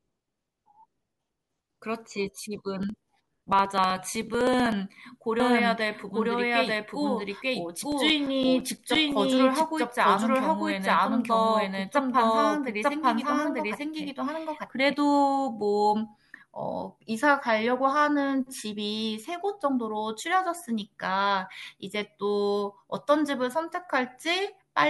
그렇지, 집은. 맞아. 집은 고려해야 될 부분들이 꽤 있고, 뭐, 집주인이 직접 거주를 하고 있지 않은 경우에는 좀 더 복잡한 상황들이 생기기도 하는 것 같아. 그래도 뭐, 어, 이사 가려고 하는 집이 세 곳 정도로 추려졌으니까 이제 또 어떤 집을 선택할지 빨리